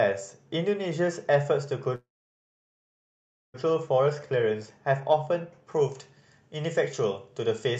Indonesia's efforts to control forest clearance have often proved ineffectual to the face of economic drivers